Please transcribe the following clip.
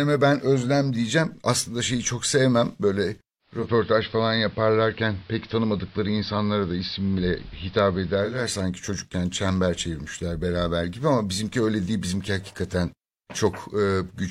ben Özlem diyeceğim. Aslında şeyi çok sevmem. Böyle röportaj falan yaparlarken pek tanımadıkları insanlara da isimle hitap ederler. Sanki çocukken çember çevirmişler beraber gibi ama bizimki öyle değil. Bizimki hakikaten çok e,